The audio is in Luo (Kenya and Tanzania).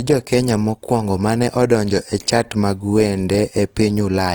jo Kenya mokwongo ma ne odonjo e chart mag wende e piny Ulaya